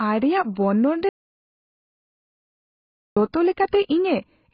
ᱟᱭ ᱨᱮᱭᱟᱜ ᱵᱚᱨᱱᱚᱱ ᱨᱮ ᱡᱚᱛᱚ ᱞᱮᱠᱟᱛᱮ ᱤᱧᱮ